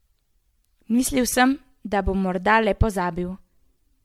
Mislil sem, da bom morda le pozabil.